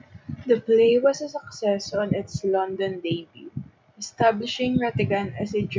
The play was a success on its London debut, establishing Rattigan as a